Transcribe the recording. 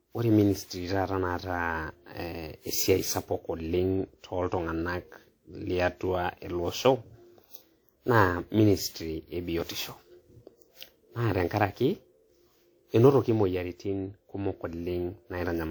ore ministri taata naata eeh esiai sapuk oleng' tooltung'anak liatua eleosho, naa ministri ebiotisho. Naa tenkarake enotoki moyiaritin kumok oleng'